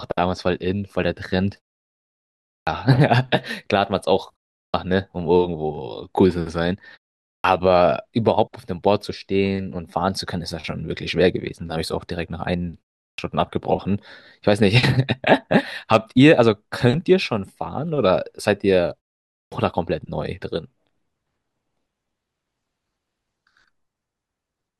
auch damals voll in, voll der Trend. Klar, klar hat man es auch gemacht, ne, um irgendwo cool zu sein. Aber überhaupt auf dem Board zu stehen und fahren zu können, ist ja schon wirklich schwer gewesen. Da habe ich es auch direkt nach ein Stunden abgebrochen. Ich weiß nicht, habt ihr, also könnt ihr schon fahren oder seid ihr auch da komplett neu drin?